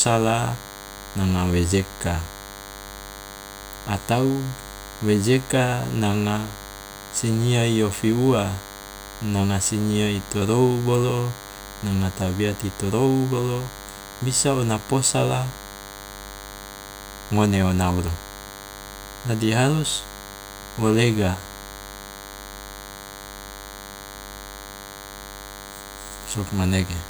posala nanga wejeka atau wejeka nanga sinyia i ofi ua nanga sinyia i torou bolo, nanga tabiat i torou bolo bisa ona posala ngone o nauru, dadi harus wo lega, sugmanege.